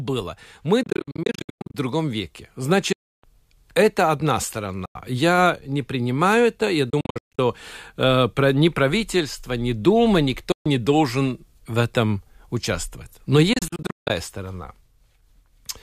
было. Мы, мы живем в другом веке. Значит, это одна сторона. Я не принимаю это. Я думаю, что э, ни правительство, ни Дума, никто не должен в этом участвовать. Но есть другая сторона –